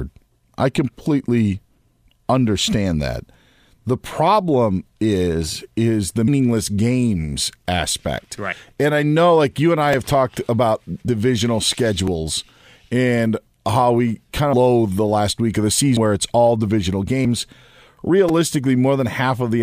i completely understand that the problem is is the meaningless games aspect right and i know like you and i have talked about divisional schedules and how we kind loathe the last week of the season where it's all divisional games. Realistically, more than half of the